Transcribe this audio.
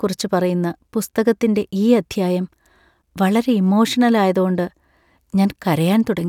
പറയുന്ന പുസ്തകത്തിന്‍റെ ഈ അധ്യായം വളരെ ഇമോഷണൽ ആയതോണ്ട് ഞാൻ കരയാൻ തുടങ്ങി.